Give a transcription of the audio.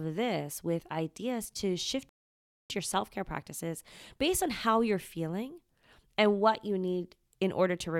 of this with ideas to shift your self care practices based on how you're feeling and what you need in order to